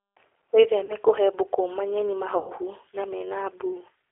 Wĩtheme kũhe mbũkũ manyeni mahohu na mena mbu